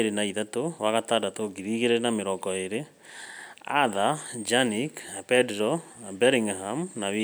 ĩĩrĩ na ithathatũ wa-gatandatũ ngiri igĩrĩ na mĩrongo ĩĩrĩ : Arthur, Pjanic, Pedro, Bellingham,